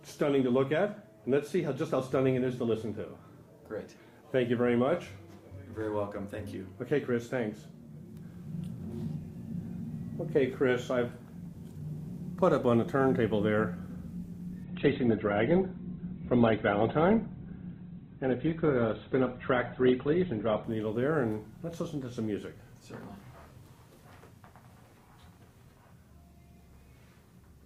stunning to look at. And let's see how just how stunning it is to listen to. Great. Thank you very much. You're very welcome. Thank you. Okay, Chris, thanks. Okay, Chris, I've put up on the turntable there Chasing the Dragon from Mike Valentine. And if you could uh, spin up track three, please, and drop the needle there, and let's listen to some music. Certainly.